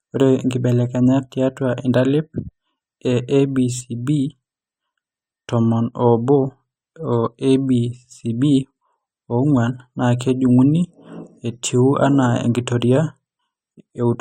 Ore inkibelekenyat tiatua intalip eABCBtomon oobo o ABCBong'uan naa kejung'uni etiu anaa enkitoria